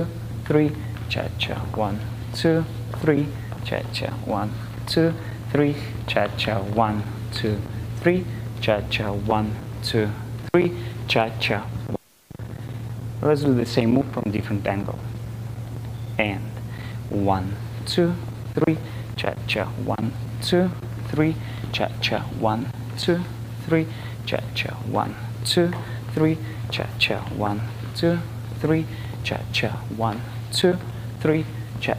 three, cha-cha, one, two, three, cha-cha, one, two, three, cha-cha, one, two, three, cha-cha, two, three, cha-cha, one. Let's do the same move from different angle. And one, two, three, cha-cha, one, two, three, cha-cha, one, two, three, cha-cha, one, two, three, cha-cha, one, two, three, cha-cha, one, two, three,